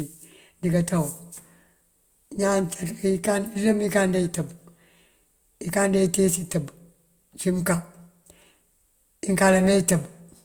ţíj iyí kato. Ñaan káaţ inkande itíis intëb uncí mënká inkalëme intëb